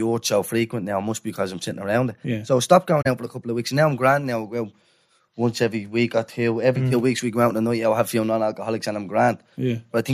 urge so frequent now? It must be because I'm sitting around it. Yeah. So I stopped going out for a couple of weeks. Now I'm grand now. well, once every week or two. Every mm. two weeks we go out in the night. I'll have a few non-alcoholics and I'm grand. Yeah. But I think